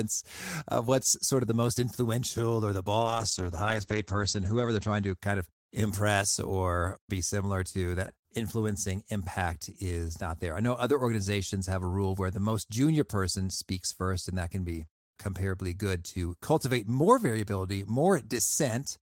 of what's sort of the most influential or the boss or the highest paid person, whoever they're trying to kind of impress or be similar to. That influencing impact is not there. I know other organizations have a rule where the most junior person speaks first, and that can be comparably good to cultivate more variability, more dissent,